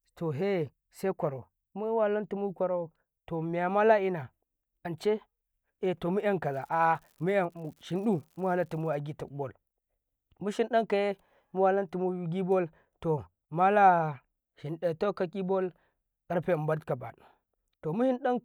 to he seƙwarau muwa lantumu ƙwarau tomiyama mala ina ance to miekaza oh miya shindu muwalantumu agibol mushin dan kaye muwalantumu agibal malashin datanka tagibol ƙarfe inbad kabadu to mushin dan